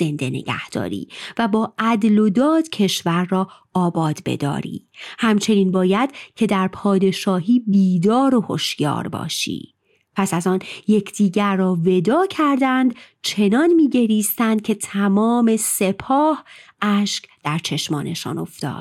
زنده نگه داری و با عدل و داد کشور را آباد بداری همچنین باید که در پادشاهی بیدار و هوشیار باشی پس از آن یکدیگر را ودا کردند چنان میگریستند که تمام سپاه اشک در چشمانشان افتاد